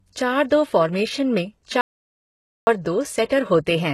चार दो फॉर्मेशन में चार और दो सेटर होते है।